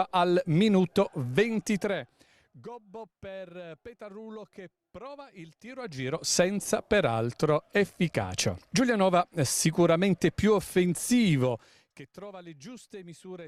al minuto 23. Gobbo per Petarullo che prova il tiro a giro senza peraltro efficacia. Giulianova sicuramente più offensivo che trova le giuste misure